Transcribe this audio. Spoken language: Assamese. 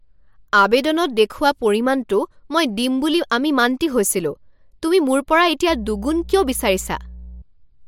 আৱেদনত দেখুওৱা পৰিমাণটো মই দিম বুলি আমি মান্তি হৈছিলোঁ। তুমি মোৰ পৰা এতিয়া দুগুণ কিয় বিচাৰিছা?